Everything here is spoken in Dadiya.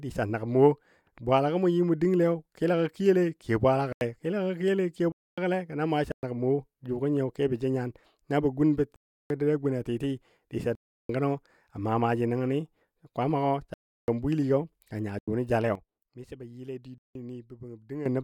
disa nəgəm wo bwaalagɔ mʊ dəngle kilagɔ kiyolei kiyo bwaalagə le, kilagɔ kiyolei kiyo bwaalagə le gə na maai sa nəgəm wo jʊgɔ nyiyɔ kebɔ jə nyan. Na bwe dadiya guna tɨ tɨɨ dəsa kangənɔ a maa maaji nəngəni kwaamgɔ sa gəm bwiligɔ sa nya jʊnɨ jalei miso be yɨle di dweyeni bə dəngɔ